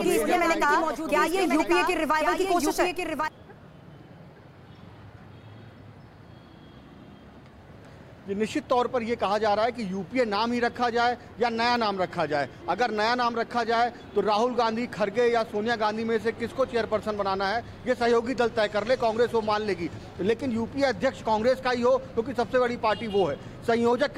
सोनिया गांधी की मौजूदगी इसलिए मैंने कहा क्या ये यूपीए के रिवाइवल की कोशिश है निश्चित तौर पर यह कहा जा रहा है कि यूपीए नाम ही रखा जाए या नया नाम रखा जाए अगर नया नाम रखा जाए तो राहुल गांधी खरगे या सोनिया गांधी में से किसको चेयरपर्सन बनाना है ये सहयोगी दल तय कर ले कांग्रेस वो मान लेगी लेकिन यूपीए अध्यक्ष कांग्रेस का ही हो क्योंकि तो सबसे बड़ी पार्टी वो है संयोजक